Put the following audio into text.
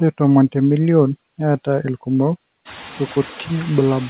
ore tomon temilion neeta ilkumok ilkutii bulabul.